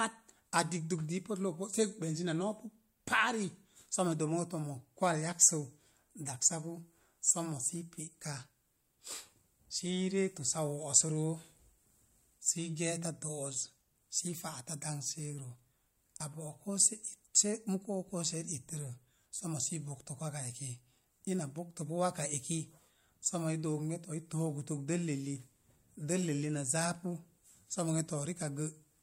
put a digdəg dii potuloo po’ sei ɓenzi na noopu paari, somo do moo tomo ko̱o̱wa yaksəu daksapu. Sommo sii pe ka sii ree tosu wo̱'so roo, sii geeta do̱'o̱z, sii pa'ata dangs seegrə. A bo̱'o̱k se it, se mukə koo se'er ittərə, sommo sii i boktək waka eki. Ina bogtəpu waka eki, somo i dook bonge, to, i toogətək dəlləlli, dəlləlli ni zaapu, somo ge to, rikak gə